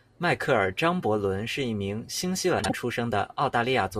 迈克尔·张伯伦是一名新西兰出生的澳大利亚作